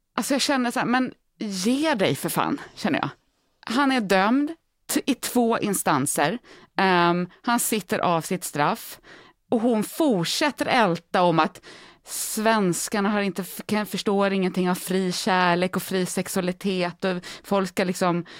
Alltså jag känner så här, men ge dig för fan, känner jag. Han är dömd i två instanser. Um, han sitter av sitt straff och hon fortsätter älta om att svenskarna har inte, kan, förstår ingenting av fri kärlek och fri sexualitet och folk ska liksom